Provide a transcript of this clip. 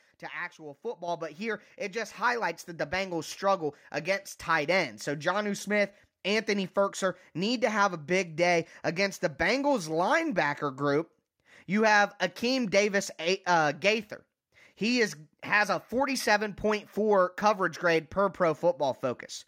to actual football, but here it just highlights that the Bengals struggle against tight ends. So Jonnu Smith Anthony Firkser need to have a big day against the Bengals linebacker group. You have Akeem Davis uh, Gaither. He is has a 47.4 coverage grade per Pro Football Focus.